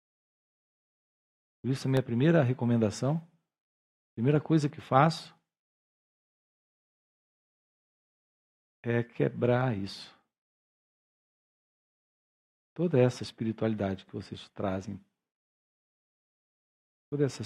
Por isso, é a minha primeira recomendação, primeira coisa que faço é quebrar isso. Toda essa espiritualidade que vocês trazem, todas essas